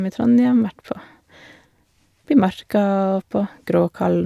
i Trondhjem, vært på oppi marka og på Gråkallen